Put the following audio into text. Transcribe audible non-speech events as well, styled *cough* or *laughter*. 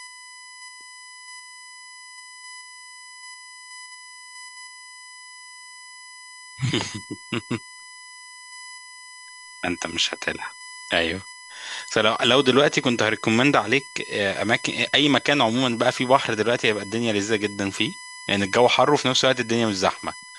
*laughs* انت مش هتلحق ايوه فلو لو دلوقتي كنت هريكومند عليك آه، اماكن اي مكان عموما بقى فيه بحر دلوقتي هيبقى الدنيا لذيذة جدا فيه يعني الجو حر وفي نفس الوقت الدنيا مش زحمة